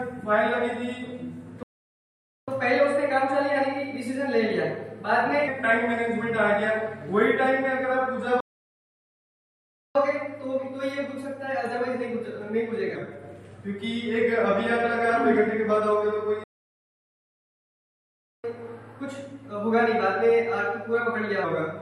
file लगी थी तो पहले उसने काम चालू यानी कि डिसीजन ले लिया बाद में टाइम मैनेजमेंट आ गया वही टाइम में अगर आप बुझाओगे तो तो ये पूछ सकता है अदरवाइज नहीं बुझ नहीं पूछेगा क्योंकि एक अभी आप लगा आधे घंटे के बाद आओगे तो कोई कुछ होगा नहीं बाद में आपको पूरा पकड़ लिया होगा